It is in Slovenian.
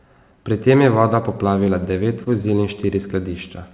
Pri tem je voda poplavila devet vozil in štiri skladišča.